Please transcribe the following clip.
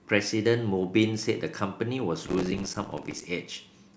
President Mo Bin said the company was losing some of its edge